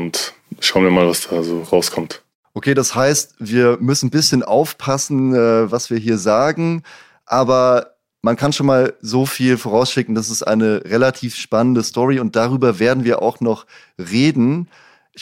und schauen wir mal, was da so rauskommt. Okay, das heißt, wir müssen ein bisschen aufpassen, äh, was wir hier sagen, aber man kann schon mal so viel vorausschicken, das ist eine relativ spannende Story und darüber werden wir auch noch reden. Ich